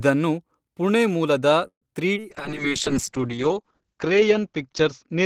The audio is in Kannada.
ಇದನ್ನು, ಪುಣೆ ಮೂಲದ three D animation studio, Crayon pictures